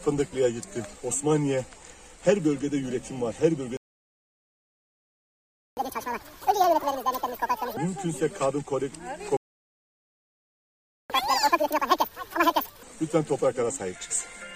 Fındıklı'ya gittim, Osmaniye, her bölgede üretim var, her bölgede bir çalışma var. Önce yerel yönetimlerimiz, derneklerimiz, kooperatiflerimiz, mümkünse kadın kooperatifleri, ortak üretim yapan herkes ama herkes lütfen topraklara sahip çıksın.